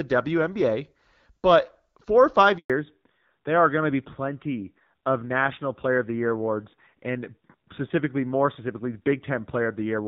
WNBA. But four or five years, there are going to be plenty of National Player of the Year awards and specifically, more specifically, Big Ten Player of the Year